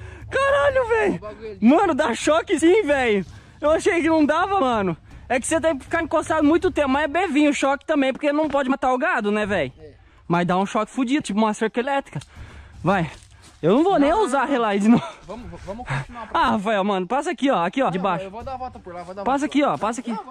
Caralho, velho. Mano, dá choque sim, velho. Eu achei que não dava, mano. É que você tem que ficar encostado muito tempo, mas é bem levinho o choque também, porque não pode matar o gado, né, velho? É. Mas dá um choque fodido, tipo uma cerca elétrica. Vai. Eu não vou não, nem não, usar não. relay de novo. Vamos, vamos continuar. Ah, Rafael, mano, passa aqui, ó. Aqui, ó, de baixo. Eu vou dar a volta por lá, vou dar Passa aqui, ó, passa aqui. Não, vou